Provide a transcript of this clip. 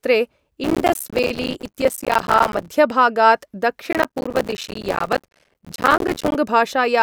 Indus valley इत्यस्याः मध्यभागात् दक्षिण पूर्वदिशि यावत् झाङ्गझुङ्गभाषायाः